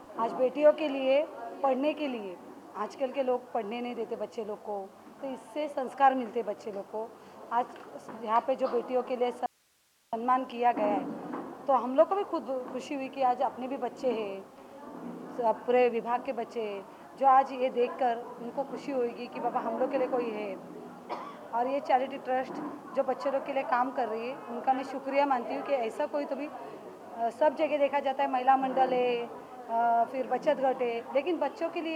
आज बेटियों के लिए पढ़ने के लिए आजकल के लोग पढ़ने नहीं देते बच्चे लोग को तो इससे संस्कार मिलते बच्चे लोग को आज यहाँ पे जो बेटियों के लिए सम्मान किया गया है तो हम लोग को भी खुद खुशी हुई कि आज अपने भी बच्चे हैं पूरे विभाग के बच्चे जो आज ये देखकर उनको खुशी होगी कि बाबा हम लोग के लिए कोई है और ये चैरिटी ट्रस्ट जो बच्चे लोग के लिए काम कर रही है उनका मैं शुक्रिया मानती हूँ कि ऐसा कोई तो भी सब जगह देखा जाता है महिला मंडल है फिर बचत गट है लेकिन बच्चों के लिए